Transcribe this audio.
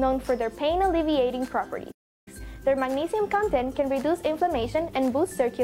known for their pain alleviating properties. Their magnesium content can reduce inflammation and boost